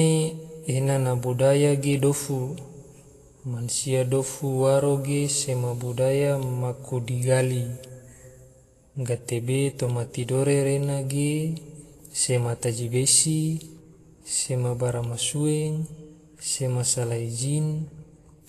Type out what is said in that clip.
ne ena na budaya ge dofu, mansia dofu waro ge sema budaya maku digali, gatebe toma tidore rena ge, sema taji besi, sema baramasueng, sema salai jin,